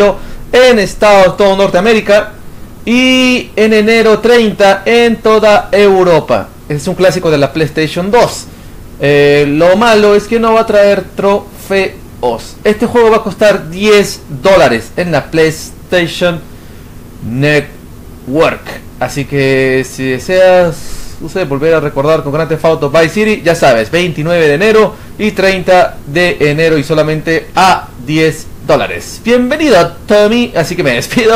en Estados todo Norteamérica y en enero 30 en toda Europa. Es un clásico de la PlayStation 2. Eh, lo malo es que no va a traer trofeos este juego va a costar 10 dólares en la PlayStation Network. Así que si deseas no volver a recordar con grandes Theft Auto City, ya sabes, 29 de enero y 30 de enero y solamente a 10 dólares. Bienvenido, Tommy. Así que me despido.